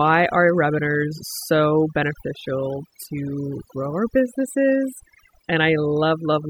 why are webinars so beneficial to grow our businesses and I love, love,